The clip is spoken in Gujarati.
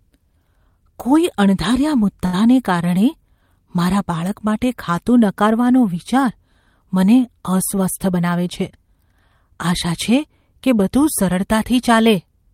કોઈ અણધાર્યા મુદ્દાને કારણે મારા બાળક માટે ખાતું નકારવાનો વિચાર મને અસ્વસ્થ બનાવે છે, આશા છે કે બધું સરળતાથી ચાલે.